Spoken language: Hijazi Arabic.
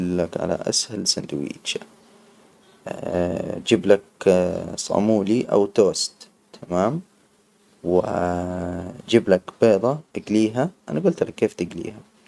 بجولك على أسهل ساندويشة. أجيب لك صامولي أو توست تمام؟ و وأجيب لك بيضة إجليها، أنا جلت لك كيف تجليها؟